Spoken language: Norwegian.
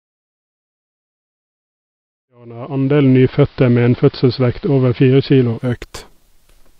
I løpet av nittiårene har andelen nyfødte med en fødselsvekt over fire kilo økt.